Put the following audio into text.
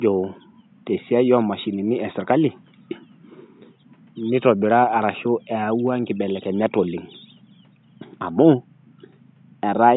te esiai o imashinini e sirkali, neitobiraa ashu eyauwa inkitobirat oleng' amu, ataa